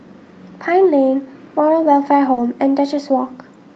Pine Lane Moral Welfare Home and Duchess Walk